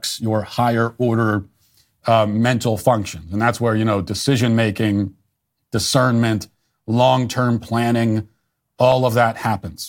your higher order uh, mental functions. And that's where, you know, decision making, discernment, long term planning, all of that happens.